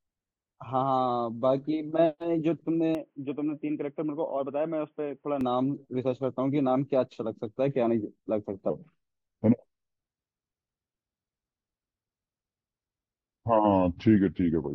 हाँ बाकी मैं जो तुमने जो तुमने तीन करेक्टर मेरे को और बताया मैं उस पर थोड़ा नाम रिसर्च करता हूँ कि नाम क्या अच्छा लग सकता है क्या नहीं लग सकता है ना हाँ ठीक है ठीक है भाई